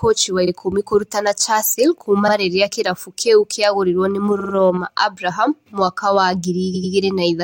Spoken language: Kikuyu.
e-kũci wa ikũmi kũrutana Chasile kuuma rĩrĩ kĩrabu kĩu kĩagũrirwo nĩ Mũroma Abraham mwaka wa ngirĩ igĩrĩ na